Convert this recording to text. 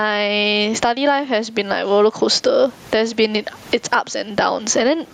my study life has been like roller coaster there has been it its ups and downs and then